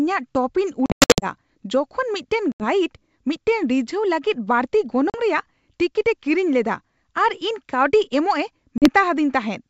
ᱤᱧᱟᱹᱜ ᱴᱚᱯᱤᱧ ᱩᱰᱟᱹᱣ ᱞᱮᱫᱟ ᱡᱚᱠᱷᱚᱱ ᱢᱤᱫᱴᱟᱝ ᱜᱟᱭᱤᱰ ᱢᱤᱫᱴᱟᱝ ᱨᱤᱡᱷᱟᱹᱣ ᱞᱟᱹᱜᱤᱫ ᱵᱟᱹᱲᱛᱤ ᱜᱚᱱᱚᱝ ᱨᱮᱭᱟᱜ ᱴᱤᱠᱤᱴᱮ ᱠᱤᱨᱤᱧ ᱞᱮᱫᱟ ᱟᱨ ᱤᱧ ᱠᱟᱹᱣᱰᱤ ᱮᱢᱚᱜᱼᱮ ᱢᱮᱛᱟᱫᱮᱧ ᱛᱟᱦᱮᱸᱫ ᱾